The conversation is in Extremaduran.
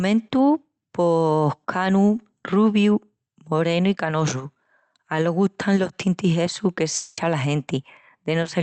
momentu, pos canu, ruviu, morenu i canosu. Alogu están los tintis essus que s’echa la genti. De no sel